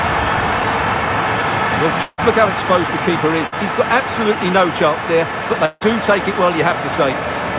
Well, look how exposed the keeper is. He's got absolutely no chance there, but they do take it well, you have to say.